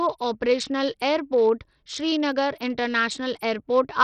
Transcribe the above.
operational airport Srinagar international airport